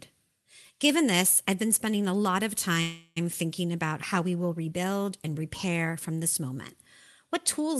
Given this, I've been spending a lot of time thinking about how we will rebuild and repair from this moment. What tools